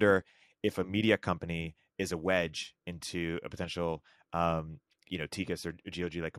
wonder if a media company is a wedge into a potential, um, you know, Tegas or GLG like